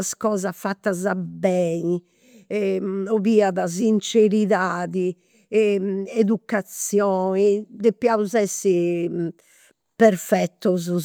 is cosas fatas beni, 'oliat sinceridadi educazioni, depiaus essi perfetus